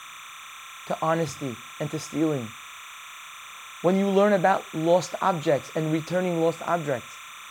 to honesty and to stealing. When you learn about lost objects and returning lost objects,